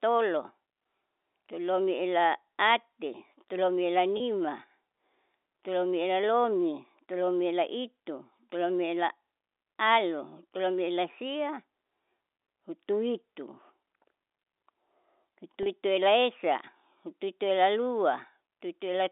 tolo, hutulomiela ati, hutulomiela nima, hutulomiela lomi, hutulomiela itu, hutulomiela alu, hutulomiela sia, hutuitu, hutuituela esa, hutuituela lua, hutuituela